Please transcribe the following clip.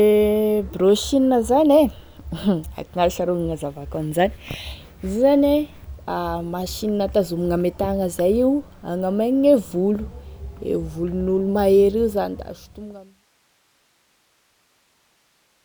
E brochine zany e ankoganaia sha rô gn'agnazavako an'izany, izy io zany e machine tazomigny ame tagna zay io hagnamaigny e, e volon'olo mahery io zany da sontomogny am'igny izy da amin'izay malemilemy,